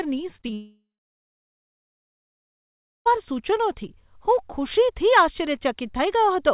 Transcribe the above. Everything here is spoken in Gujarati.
કારની સ્ટીરિયો વિગતવાર સૂચનાઓથી હું ખુશીથી આશ્ચર્યચકિત થઈ ગયો હતો.